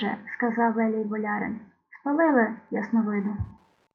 — сказав велій болярин, — спалили... Ясновиду.